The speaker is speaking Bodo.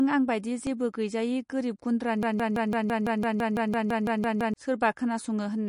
आंबादि जेबो गैजायै गोरोब गुन्द्रानि सोरबा खोनासङो होनना.